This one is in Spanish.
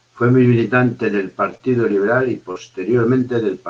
Fue militante del Partido Liberal y posteriormente del